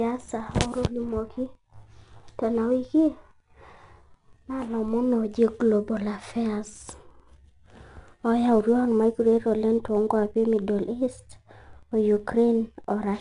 siasa ootolimuaki tena wiki naa ilomon ooji global affairs ayautua irmakuret oleng' too nkuapi e Middle east oyukrain o